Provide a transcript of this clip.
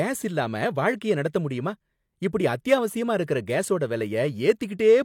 Case இல்லாம வாழ்க்கை நடத்த முடியுமா? இப்படி அத்தியாவசியமா இருக்குற கேசோட வெலைய ஏத்திக்கிட்டே